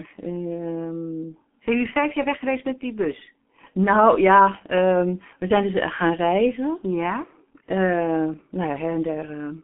Ehm. Zijn jullie vijf jaar weg geweest met die bus? Nou ja, ehm, we zijn dus gaan reizen. Ja. Uh, nou ja, her en der eh,